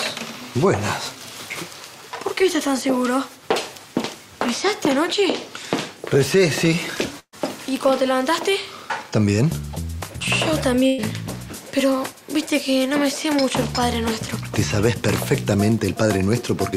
Buenas. ¿Por qué estás tan seguro? ¿Rezaste anoche? Recé, sí. ¿Y cuando te levantaste? También. Yo también. Pero viste que no me sé mucho el Padre Nuestro. Te sabes perfectamente el Padre Nuestro porque